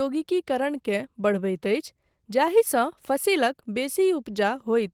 यौगीकीकरणकेँ बढ़बैत अछि जाहिसँ फसिलक बेसी उपजा होइत